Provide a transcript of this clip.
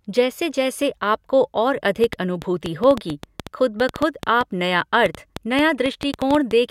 जैसे जैसे आपको और अधिक अनुभूति होगी, खुद ब खुद आप नया अर्थ, नया दृष्टिकोण